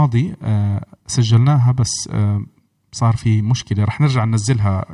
الماضي آه، سجلناها بس آه، صار في مشكله رح نرجع ننزلها